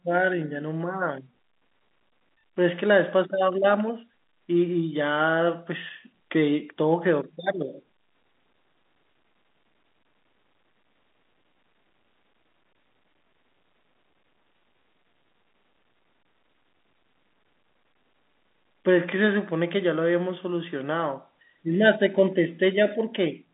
Karen, ya no más. Pero es que la vez pasada hablamos y, y ya, pues, que todo quedó claro. Pero es que se supone que ya lo habíamos solucionado. Es más, te contesté ya porque,